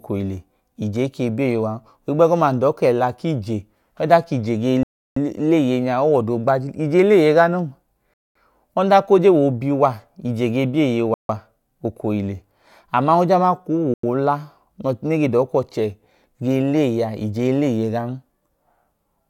okohile ije kei bieeya wan ohigbeegọma ndọọ kẹ la kije, ọdan k’ije ge leeye nyaa ow’ọdo gbaji. Ije ileeye ga non, onda ko je woo bi waa ije ge bieeye wa okohile aman ojama kuu oola nege dọọ k’ọchẹ ge leeyea, ijee leeye gan